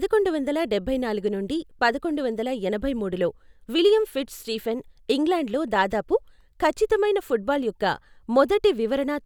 పదకొండు వందల డబ్బై నాలుగు నుండి పదకొండు వందల ఎనభై మూడులో విలియం ఫిట్జ్ స్టీఫెన్ ఇంగ్లాండ్లో దాదాపు ఖచ్చితమైన ఫుట్బాల్ యొక్క మొదటి వివరణాత్మక